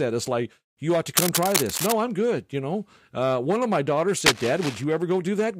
at us like, you ought to come try this. No, I'm good. You know, uh, one of my daughters said, Dad, would you ever go do that?